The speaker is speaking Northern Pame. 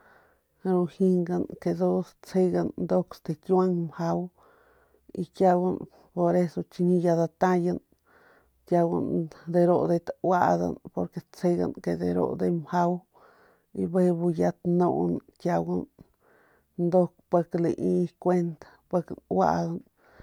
ru jingan ke du dtsjigan que doc stikiuan mjau y kiagun por eso chi ya dartayin kiaunan deru tuadan porque dtsjegan que deru dojoy mjau y be ya tnuun ndu pik lii kuent pik nuadan